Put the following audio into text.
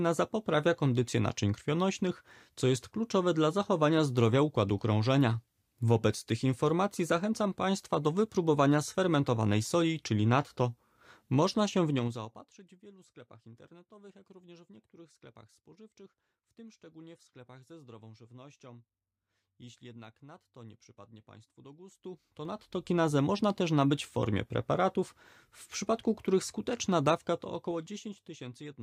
poprawia kondycję naczyń krwionośnych, co jest kluczowe dla zachowania zdrowia układu krążenia. Wobec tych informacji zachęcam Państwa do wypróbowania sfermentowanej soli, czyli natto. Można się w nią zaopatrzyć w wielu sklepach internetowych, jak również w niektórych sklepach spożywczych, w tym szczególnie w sklepach ze zdrową żywnością. Jeśli jednak nadto nie przypadnie Państwu do gustu, to nadto nadtokinazę można też nabyć w formie preparatów, w przypadku których skuteczna dawka to około 10 tysięcy